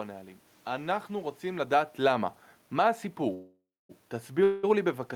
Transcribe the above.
הנהלים? אנחנו רוצים לדעת למה. מה הסיפור? תסבירו לי בבקשה את